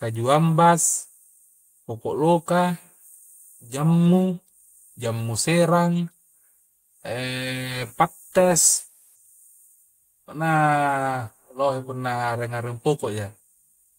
kaju ambas poko loka jammu jammu serang pattes naa lohe punna ri areng-areng poko' ja